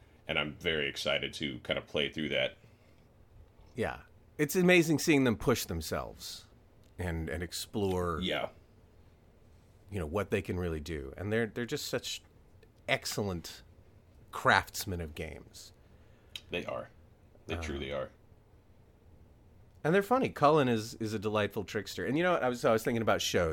And I'm very excited to kind of play through that. Yeah. It's amazing seeing them push themselves and and explore yeah you know what they can really do and they're they're just such excellent craftsmen of games they are they truly um, are and they're funny. Cullen is is a delightful trickster. And you know, I was I was thinking about shows.